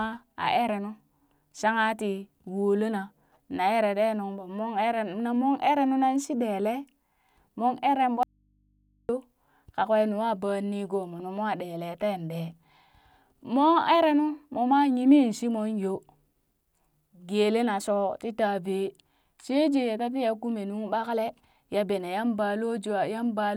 aa eree nu, shankati woolen nana erere nuŋ mon ereb mon ere nu nan shi ɗale mong eren ɓo yo, ka kwee nu aa ba nigoomo nu mwa ɗele teen ɗee. Mon ere nu moma yimin shimong yo geele na shoo ti ta vee sheje ya tati ya kume nung ɓankle, ya bene yan ba loo jwaa yan ba